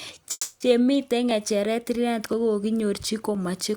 Chemiten ngejeret 300 kokokinyorich komache